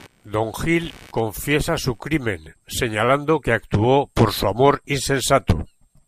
Don Gil confiesa su crimen, señalando que actuó por su amor insensato.